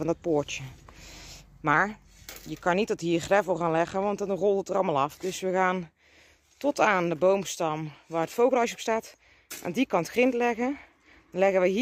van dat poortje. Maar je kan niet dat hier gravel gaan leggen, want dan rolt het er allemaal af. Dus we gaan tot aan de boomstam waar het vogelhuis op staat, aan die kant grind leggen leggen we